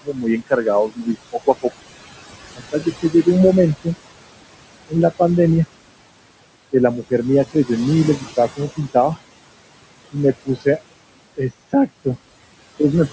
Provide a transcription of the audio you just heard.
como muy encargados, muy poco a poco. Hasta que llegó un momento en la pandemia que la mujer mía creyó en mí, le gustaba cómo pintaba y me puse, exacto, entonces me